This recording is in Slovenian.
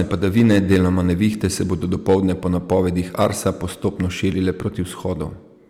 padavine, deloma nevihte, se bodo dopoldne po napovedih Arsa postopno širile proti vzhodu.